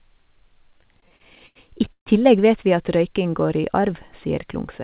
- I tillegg vet vi at røyking går i arv , sier Klungsøyr.